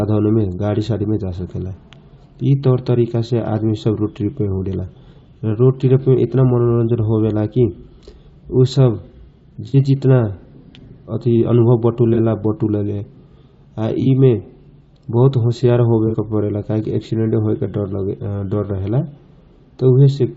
साथनो मे गारी सारी मे जासकेला । यि तवर तरीका से रोड ट्रीप मे ऐतना मनोज्जन होवेला कि ऊ सब जे जितल अथि अनुभव बटुलल बटुलेला आ यि मे बहुत घोशियार होने के परेला काहे कि एसिडेन्ट होराके बहुत डर रहेला त उहे से